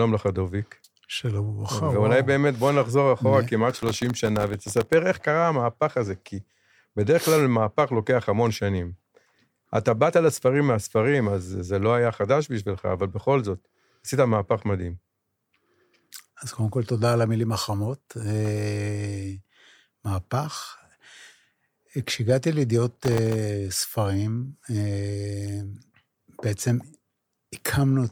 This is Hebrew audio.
לך, דוביק. שלום וברכה. ואולי וואו. באמת בוא נחזור אחורה מ- כמעט 30 שנה, ותספר איך קרה המהפך הזה, כי בדרך כלל מהפך לוקח המון שנים. אתה באת לספרים מהספרים, אז זה לא היה חדש בשבילך, אבל בכל זאת, עשית מהפך מדהים. אז קודם כל, תודה על המילים החמות. אה, מהפך. כשהגעתי לידיעות אה, ספרים, אה, בעצם הקמנו את